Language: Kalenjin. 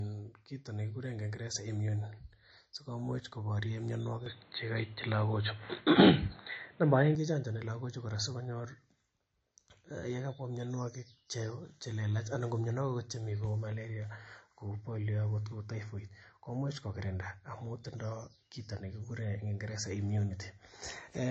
kit nekikuren kingereza immune sikomuch koborien mionwogik chekoityi lagok chu namba oeng kechonjoni kora lagok chu kora sikonyor yekabwa mionwogik chelelach ana ko mionwogik cheu malaria kou polio kou typhoid komuch kokirinda amun tindoo kit nekikuren en kingereza immunity